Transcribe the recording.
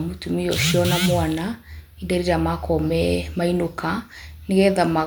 mũtumia ũcio na mwana ihinda rĩrĩa makorwo mainũka, nĩgetha